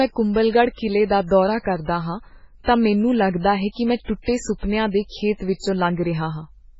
ਕੁੰਭਲਗੜ੍ਹ ਕਿਲ੍ਹੇ ਦਾ ਦੌਰਾ ਕਰਦਾ ਹਾਂ ਤਾਂ ਮੈਨੂੰ ਲੱਗਦਾ ਹੈ ਕਿ ਮੈਂ ਟੁੱਟੇ ਸੁਪਨਿਆਂ ਦੇ ਖੇਤ ਵਿੱਚੋਂ ਲੰਘ ਰਿਹਾ ਹਾਂ।